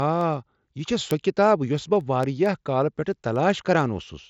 آہا! یہ چھےٚ سہ کتاب یۄسہ بہٕ واریاہ کالہٕ پیٚٹھٕ تلاش کران اوسُس۔